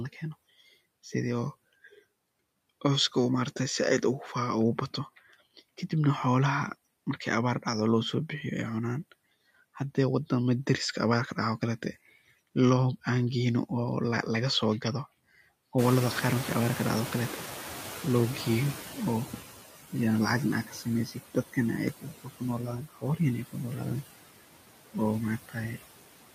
setho xooska maaragtay aad UGA bataoh kadibanh xoolaha marki abaar dactoh losobixiyoh oo cuunan handa wadamaha dariska awaar kadacan oo keleto lo keeyoh laga so kathoh gobolada Qaar marka abaar kadactoh, lo geeyoh oo lacagnah kasameeysit dad kana kunolathan xoolehi nah kunolathan oo maaragtay